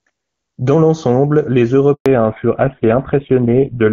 Dans l'ensemble, les Européens furent assez impressionnés de